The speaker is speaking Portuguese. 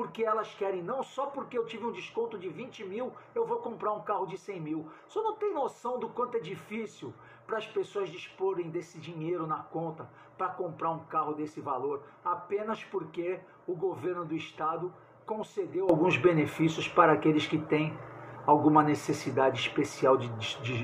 porque elas querem, não só porque eu tive um desconto de 20 mil, eu vou comprar um carro de 100 mil. O senhor não tem noção do quanto é difícil para as pessoas disporem desse dinheiro na conta para comprar um carro desse valor, apenas porque o governo do estado concedeu alguns benefícios para aqueles que têm alguma necessidade especial de, de,